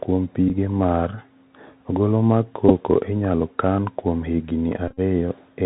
kuom pige mar 7.5%, ogolo mag cocoa inyalo kan kuom higini ariyo e